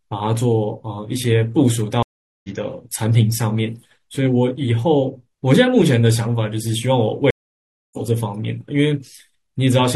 把它做呃一些部署到的产品上面。所以我以后，我现在目前的想法就是希望我未走这方面，因为你也知道，现